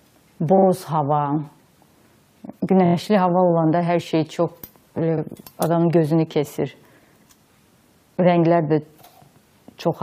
boz hava, günəşli hava olanda hər şey çox elə adamın gözünü kəsir. Rənglər də